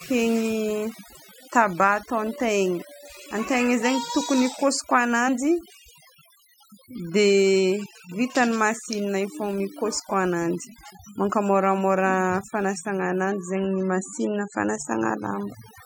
Mampihegny taba ataon-tegna. Antegna zegny tokony hikosoko ananjy dia vitan'ny masinina io fôgna mikosoko ananjy. Makamôramôra fagnasana ananjy zegny ny masinina fagnasana lamba.